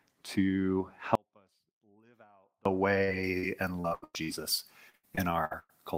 to help the way and love of Jesus in our cultural